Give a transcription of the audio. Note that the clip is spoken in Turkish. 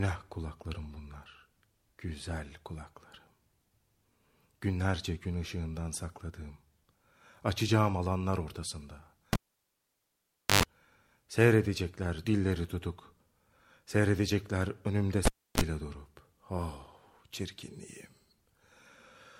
Günah kulaklarım bunlar. Güzel kulaklarım. Günlerce gün ışığından sakladığım. Açacağım alanlar ortasında. Seyredecekler dilleri tutuk. Seyredecekler önümde saygıyla durup. Oh çirkinliğim.